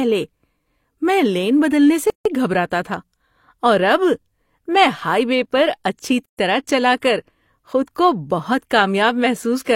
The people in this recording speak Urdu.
پہلے، میں لین بدلنے سے گھبراتا تھا، اور اب میں ہائی وے پر اچھی طرح چلا کر خود کو بہت کامیاب محسوس کر